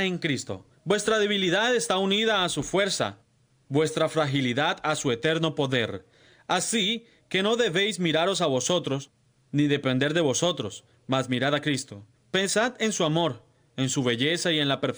en Cristo. Vuestra debilidad está unida a su fuerza, vuestra fragilidad a su eterno poder. Así que no debéis miraros a vosotros, ni depender de vosotros, mas mirad a Cristo. Pensad en su amor, en su belleza y en la